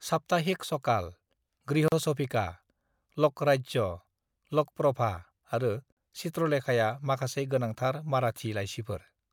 "साप्ताहिक सकाल, गृहश'भिका, ल'कराज्य, ल'कप्रभा आरो चित्रलेखाया माखासे गोनांथार माराठी लाइसिफोर।"